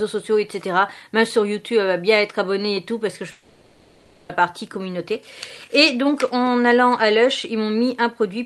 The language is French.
sociaux, etc. Même sur YouTube, va bien être abonné et tout, parce que je partie communauté. Et donc en allant à Lush, ils m'ont mis un produit